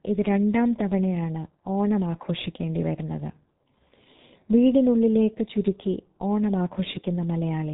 ഇത് രണ്ടാം തവണയാണ് ഓണം ആഘോഷിക്കേണ്ടി വരുന്നത് വീടിനുള്ളിലേക്ക് ചുരുക്കി ഓണം ആഘോഷിക്കുന്ന മലയാളികൾ